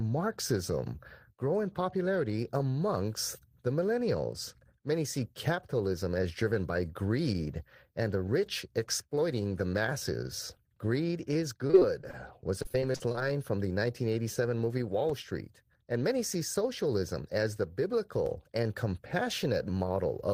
Marxism grow in popularity amongst the millennials. Many see capitalism as driven by greed and the rich exploiting the masses. Greed is good was a famous line from the 1987 movie Wall Street. And many see socialism as the biblical and compassionate model of